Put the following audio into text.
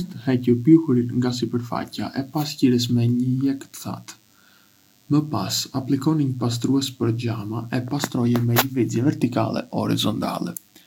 të hequr pluhurin nga sipërfaqja e pasqyrës me një leckë të thatë. Më pas, aplikoni një pastrues për xhama e pastroje me lëvizje vertikale o horizontale.